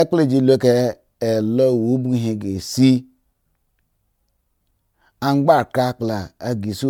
ekple ji lu eka ha elo wo obon he ghre si anghre khre akpla aghre se